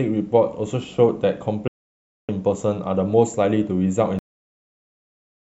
report also showed that complaints in person are the most likely to result in